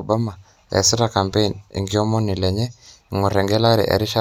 Obama esita kampein ikiomani lenye engor engelare erishata